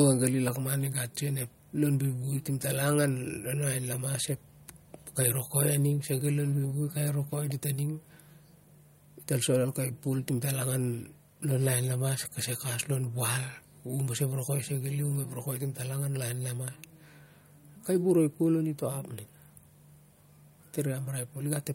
To ga gali an lakman i gat sen ep lon bui bui a ding timtalang aa lok lai lamas kai nokoi a ning sa gali lon buibui kai nokoi dit a ning del sol on kei poi timtalang lolailamai ka sai talang lon buibui lim pas ep rokoi sai talang lon bui bui timtala lon lailames kai boroi koi on i ta ap ning mit el ambrae poli gat